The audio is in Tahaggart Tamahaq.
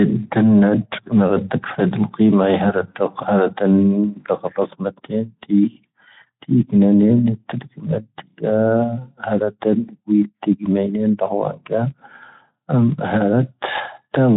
ⴷⴻⵏ ⵏⴰⴷ, ⵎⴰ'ⴰ ⴷⴷⴰⴽⴼⴰⴷ, ⵍⵇⵉⵎⴰ ⵢⴰⵀⴰⵔⴰⵜ, ⵀⴰⵔⴻⵜⴰⵏ, ⴷⴳⵀⴰⵔⴰⵙⵎⴰⵜⵉⵏ ⵜⵉ ⵢⵉⴽⵏⴰⵏⵉⵏ,. ⵜⴷⴰⴽⵎⴰ ⵜⴷⵉⴽⴰ, ⵀⴰⵔⴻⵜⴰⵏ, ⵡⵉ ⵜⴷⵉⴽ ⵎⴰⵉⵏⵉⵏ, ⴷⵀⴰⵡⴰ ⵏⴳⴰ,. ⴰⵎ ⴰⵀⴰⵔⴰⵜ, ⵜⴰⵡⵉⵢⴰⵍ,